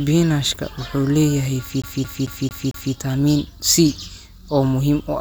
Isbinaashka wuxuu leeyahay fiitamiin C oo muhiim u